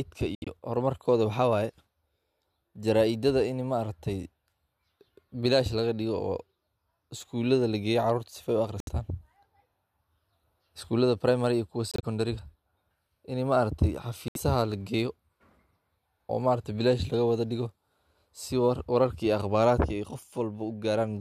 hormarkodha waxaa waye ini ma aragte bilash laga digo oo isguladha lageyo si carurta ee u aqristan, isguladha primary ga iyo secondary ga ini ma aragte cafisaha lageyo oo maaragte bilash laga wadha digo si wararka iyo aqbaraha ee ugaran